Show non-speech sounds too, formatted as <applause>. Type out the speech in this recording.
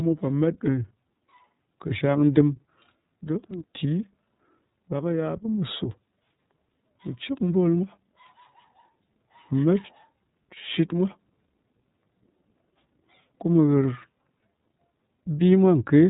mu pò met ɗo nyɨ, <noise> kɨ shang dɨm. Dok nti, ɓe kɨ yal, ɓe mu su. Mù cɨk mbol mwa, <noise> mù met shit mwa, kɨ mù ghɨr bi mwa nke.